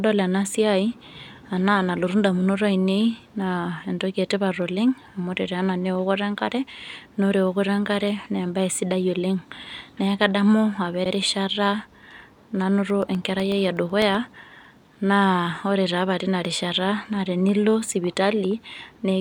ena siai anaa nalotu damunot aainei, naa entoki etipat oleng, amu ore taa ena naa eooto enkare, naa ore eokoto enkare naa embae sidai oleng. neeku kadamu apa erishata, nanoto enkerai ai edukuya naa, ore taa apa teina rishata naa tenilo sipitali, naa